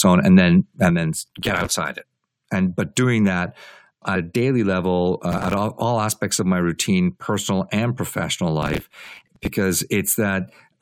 zone and then and then get outside it. And but doing that at a daily level, uh, at all, all aspects of my routine, personal and professional life, because it's that